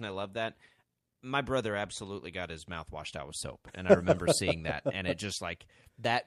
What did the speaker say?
I love that. My brother absolutely got his mouth washed out with soap, and I remember seeing that, and it just like that